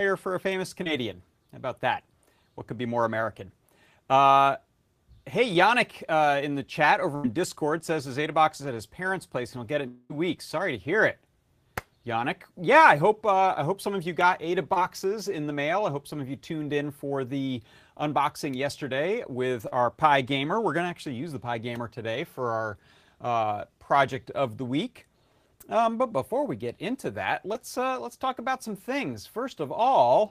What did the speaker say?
player for a famous Canadian. How about that? What could be more American? Uh, hey, Yannick uh, in the chat over in Discord says his Ada box is at his parents' place and he'll get it in weeks. Sorry to hear it. Yannick. Yeah, I hope uh, I hope some of you got Ada boxes in the mail. I hope some of you tuned in for the unboxing yesterday with our Pi Gamer. We're going to actually use the Pi Gamer today for our uh, project of the week. Um, but before we get into that, let's uh, let's talk about some things. First of all,